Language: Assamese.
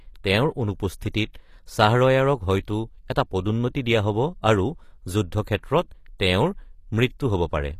তেওঁৰ অনুপস্থিতিত শ্বাহৰয়াৰক হয়তো এটা পদোন্নতি দিয়া হ’ব আৰু যুদ্ধক্ষেত্ৰত তেওঁৰ মৃত্যু হ’ব পাৰে।